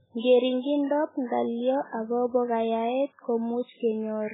Ngeringindoop ngalyoo akopoo kanyaet komuuch kenyoro